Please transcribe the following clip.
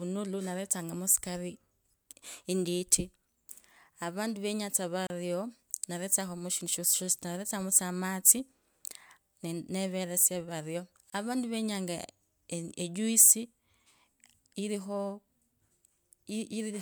avunulu ndaretsanga ndaretsanyamo shindushosishosi taci indavetsanga endio avantu venyenga echuisi ilikhoo. Ilikhoo